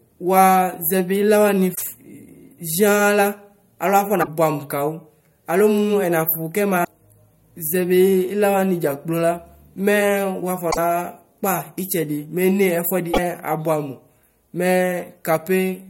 wazɛvi ila wanɩ zɩala alɔ afɔnebʋɛ amʋ kawʋ, alu mu ɛnufʋ kɛmazɛvi ilawani dza kplola mɛ wafɔnakpa itsɛdi mene ɛfʋɛdi, abvɛamʋ, mɛ kape